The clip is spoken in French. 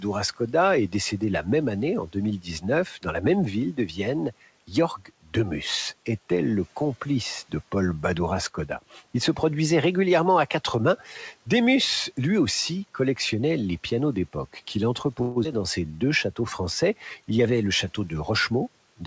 Badoura et décédé la même année, en 2019, dans la même ville de Vienne, Jorg Demus était le complice de Paul Badoura Il se produisait régulièrement à quatre mains. Demus, lui aussi, collectionnait les pianos d'époque qu'il entreposait dans ses deux châteaux français. Il y avait le château de Rochemont, dans